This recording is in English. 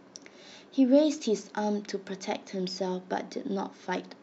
he raised his arm to protect himself but did not fight